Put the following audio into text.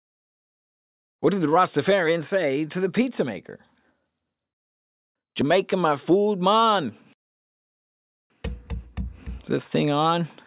What did the Rastafarian say to the pizza maker? Jamaica, my food, man. Is this thing on?